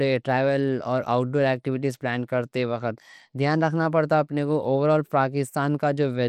ٹرائیول اور آؤٹڈور ایکٹیوٹیز پلان کرتے وقت دھیان رکھنا پڑتا۔ اپنے کو اوور آل پاکستان کا جو